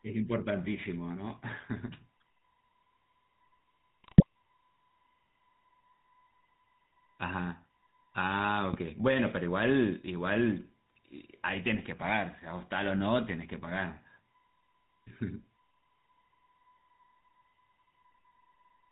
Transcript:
es importantísimo, ¿no? Ajá. Ah, ok. Bueno, pero igual, igual y- ahí tienes que pagar, sea hostal o no, tienes que pagar.